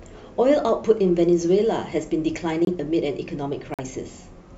oil output in Venezuela has been declining amid an economic crisis